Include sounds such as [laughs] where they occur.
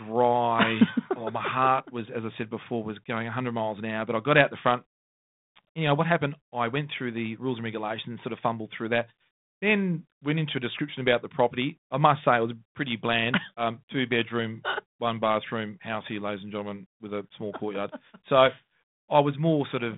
dry. [laughs] oh, my heart was, as I said before, was going 100 miles an hour. But I got out the front. You know what happened? I went through the rules and regulations, sort of fumbled through that. Then went into a description about the property. I must say it was pretty bland. Um, two bedroom, one bathroom house here, ladies and gentlemen, with a small courtyard. So I was more sort of